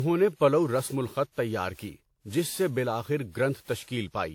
انہوں نے پلؤ رسم الخط تیار کی، جس سے بالآخر گرنتھ تشکیل پائی۔